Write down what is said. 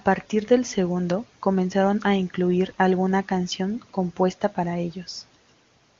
partir del segundo, comenzaron a incluir alguna canción compuesta para ellos.